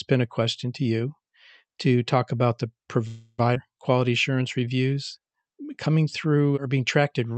spin a question to you to talk about the provider quality assurance reviews coming through or being tracked in